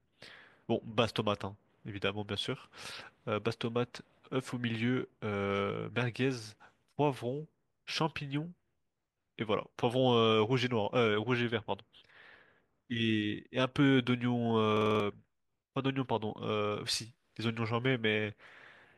Bon, base tomate, hein, évidemment, bien sûr. Euh, base tomate, œuf au milieu, euh, merguez, poivron, champignons et voilà. Poivron euh, rouge et noir, euh, rouge et vert, pardon. et, et un peu d'oignons, euh, pas d'oignons, pardon, euh, si, des oignons j'en mets, mais